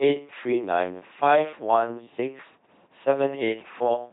eight three nine five one six seven eight four